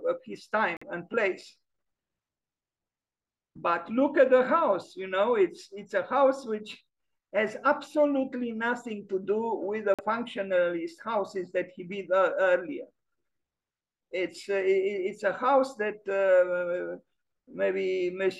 of, his time and place. But look at the house, you know, it's, it's a house which has absolutely nothing to do with the functionalist houses that he built uh, earlier. It's, uh, it's a house that uh, maybe Monsieur